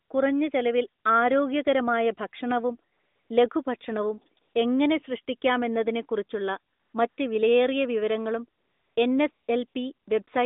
കുറഞ്ഞ ചെലവിൽ ആരോഗ്യകരമായ ഭക്ഷണവും ലഘുഭക്ഷണവും എങ്ങനെ സൃഷ്ടിക്കാമെന്നതിനെക്കുറിച്ചുള്ള മറ്റ് വിലയേറിയ വിവരങ്ങളും എൻഎസ്എൽപി വെബ്സൈറ്റ്